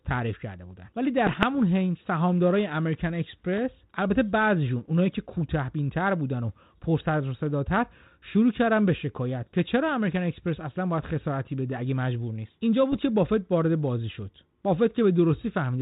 تعریف کرده بودن ولی در همون حین سهامدارای امریکن اکسپرس البته بعضیشون اونایی که کوتاه بینتر بودن و پرسر و صداتر شروع کردن به شکایت که چرا امریکن اکسپرس اصلا باید خسارتی بده اگه مجبور نیست اینجا بود که بافت وارد بازی شد بافت که به درستی فهمیده